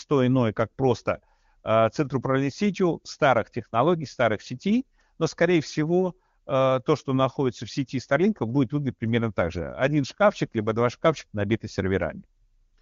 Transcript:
что иное, как просто э, центр управления сетью старых технологий, старых сетей, но, скорее всего, то, что находится в сети Starlink, будет выглядеть примерно так же. Один шкафчик, либо два шкафчика набиты серверами.